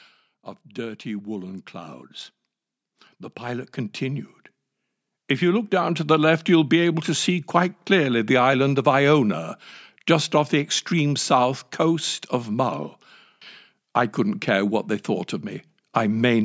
of dirty woolen clouds. The pilot continued. If you look down to the left, you'll be able to see quite clearly the island of Iona, just off the extreme south coast of Mull. I couldn't care what they thought of me. I may